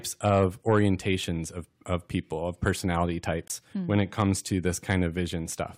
of orientations of, of people, of personality types mm. when it comes to this kind of vision stuff